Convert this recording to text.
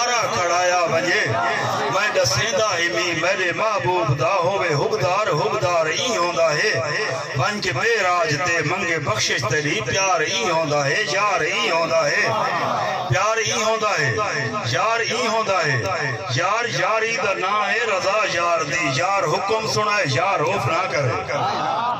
सेंदा है मी मेरे महबूब दा होवे हुबदार हुबदार ई होंदा है पंज मेराज ते मंगे बख्शिश ते तेरी प्यार ई होंदा है यार ई होंदा है प्यार ई होंदा है यार ई होंदा है यार यारी दा नाम है रजा यार दी यार हुक्म सुनाए यार रोफ ना करे